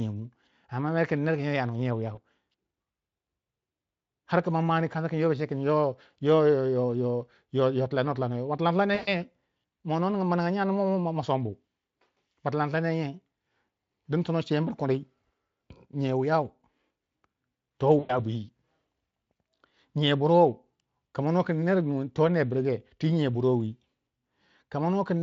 nyiya mu amma mer kin neer yo ya nu yan wiyau har kma mwani ba cekin yo tilano tilano you matikang tikang ye nye mo no ninga nye ana mo ma sombu ma tilang tilan ye nye ding tono ce mir kuni nyiya wiyau to bwi nyiya burwau kamanu kin ner to nyiya burwa twi nyiya burwa wi kamanu kin